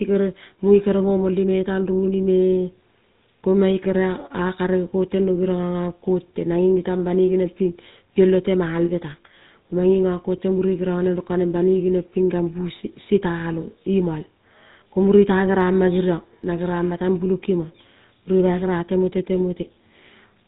kere mue kere ngo molemetang ronime. Ko mae kere a, akarege kong teng no gerionga ngang kong teng. Na ngenge teng banoi geniang ping bialo temalve tang. Mange nang kong teng mure geriong aneng rong kaneng banoi geniong ping gambuse, na gerama tang bulokima mure bai gera te motete mote